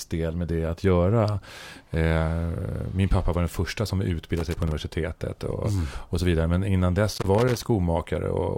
del med det att göra. Eh, min pappa var den första som utbildade sig på universitetet och, mm. och så vidare. Men innan dess så var det skomakare och,